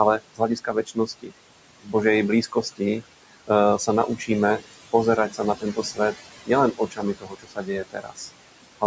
ale z hľadiska väčšnosti v Božej blízkosti e, sa naučíme pozerať sa na tento svet nielen očami toho, čo sa deje teraz,